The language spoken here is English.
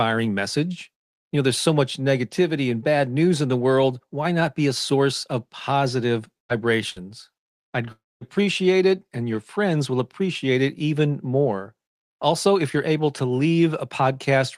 inspiring message. You know, there's so much negativity and bad news in the world. Why not be a source of positive vibrations? I'd appreciate it, and your friends will appreciate it even more. Also, if you're able to leave a podcast